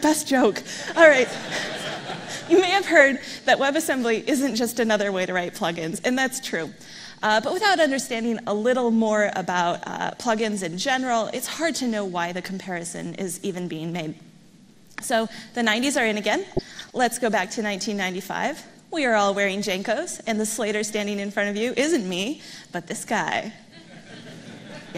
best joke. All right you may have heard that WebAssembly isn't just another way to write plugins, and that's true. Uh, but without understanding a little more about uh, plugins in general, it's hard to know why the comparison is even being made. So the 90s are in again. Let's go back to 1995. We are all wearing JNCOs, and the Slater standing in front of you isn't me, but this guy.